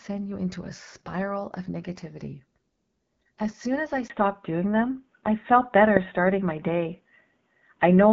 send you into a spiral of negativity. As soon as I stopped doing them, I felt better starting my day. I no